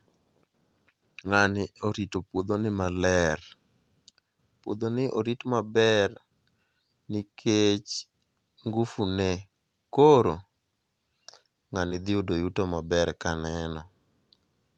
ng'ani orito puodhoni maler puodhoni orit maler nikech ngufu ne koro ng'ani dhi yudo yuto maber kaneno